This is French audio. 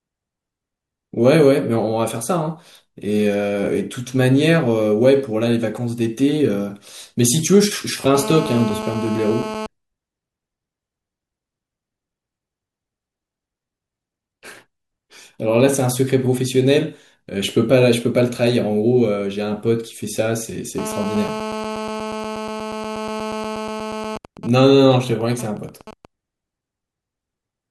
Ouais, ouais, mais on on va faire ça, hein. Et, euh, et de toute manière, euh, ouais, pour là, les vacances d'été. euh, Mais si tu veux, je, je ferai un stock hein, de sperme de blaireau. Alors là, c'est un secret professionnel. euh, je peux pas, je peux pas le trahir. En gros, euh, j'ai un pote qui fait ça, c'est c'est extraordinaire. Non, non, non, je te promets que c'est un pote.